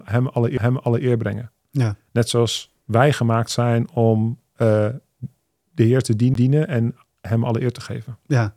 hem alle eer brengen. Ja. Net zoals wij gemaakt zijn om eh, de Heer te dienen en Hem alle eer te geven. Ja,